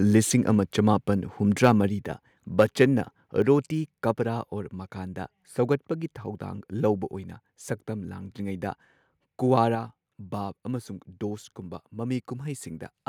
ꯂꯤꯁꯤꯡ ꯑꯃ ꯆꯃꯥꯄꯟ ꯍꯨꯝꯗ꯭ꯔꯥ ꯃꯔꯤꯗ ꯕꯆꯆꯟꯅ ꯔꯣꯇꯤ ꯀꯄ꯭ꯔꯥ ꯑꯣꯔ ꯃꯀꯥꯟꯗ ꯁꯧꯒꯠꯄꯒꯤ ꯊꯧꯗꯥꯡ ꯂꯧꯕ ꯑꯣꯏꯅ ꯁꯛꯇꯝ ꯂꯥꯡꯗ꯭ꯔꯤꯉꯩꯗ ꯀꯨꯋꯥꯔꯥ, ꯕꯥꯞ ꯑꯃꯁꯨꯡ ꯗꯣꯁꯠꯀꯨꯝꯕ ꯃꯃꯤ ꯀꯨꯝꯍꯩꯁꯤꯡꯗ